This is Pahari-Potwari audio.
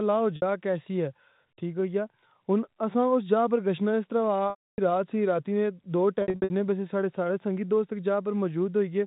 لگا کہ او جا کیسی اے ٹھیک ہوئی یا ہن اساں اس جا پر گچھنا اس طرح ہوا رات سی راتی نے دو ٹائی بجنے بجنے ساڑے سارے سنگی دوست ہک جا اوپر موجود ہوئی یے